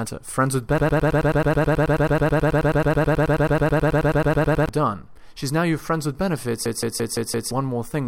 matter. Friends with benefits done. She's now your friends with benefits, one more thing